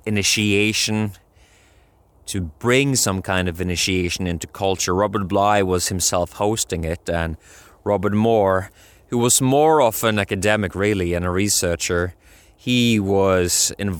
initiation, to bring some kind of initiation into culture. Robert Bly was himself hosting it, and Robert Moore, who was more of an academic, really, and a researcher, he was